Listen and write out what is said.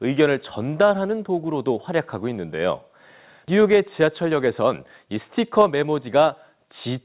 의견을 전달하는 도구로도 활약하고 있는데요. 뉴욕의 지하철역에선 이 스티커 메모지가 지친